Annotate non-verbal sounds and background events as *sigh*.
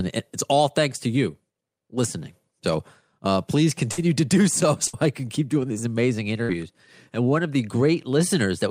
And it, it's all thanks to you listening. So uh, please continue to do *laughs* so so I can keep doing these amazing interviews. And one of the great listeners that